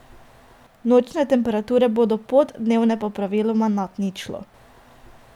Nočne temperature bodo pod, dnevne pa praviloma nad ničlo.